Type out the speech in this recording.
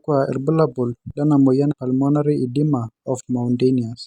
kakua irbulabol lena moyian Pulmonary edema of mountaineers?